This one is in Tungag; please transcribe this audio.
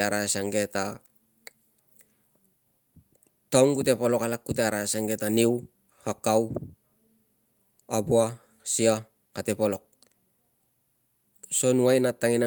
arai asange ta- taun kute polok alak kute arai asange ta niu, kakao, a vua, sia kate polok. So numai nat tanginang